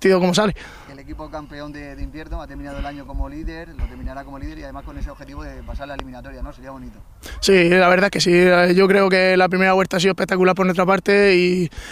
partido cómo sale. El equipo campeón de, invierno ha terminado el año como líder, lo terminará como líder y además con ese objetivo de pasar la eliminatoria, ¿no? Sería bonito. Sí, la verdad es que sí. Eh, yo creo que la primera vuelta ha sido espectacular por nuestra parte y